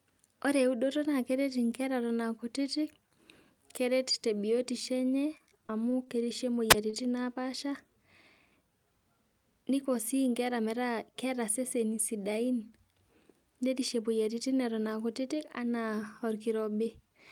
Ore eudoto na keret inkera eton akutitik, keret tebiotisho enye amu kereshie moyiaritin napaasha, niko si nkera metaa keeta seseni sidain, nerishie moyiaritin eton akutitik enaa orkirobi,